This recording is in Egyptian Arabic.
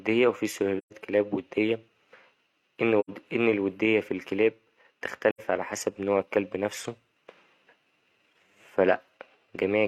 ودية وفيه سلالات كلاب ودية إن الودية في الكلاب تختلف على حسب نوع الكلب نفسه فا لا جميع